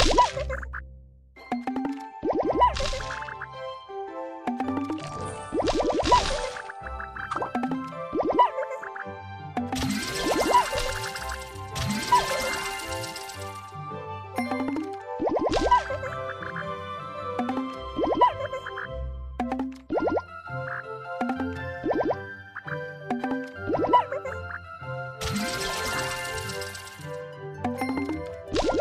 フ。